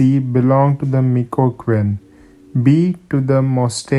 C belong to the Micoquien, B to the Mousterian.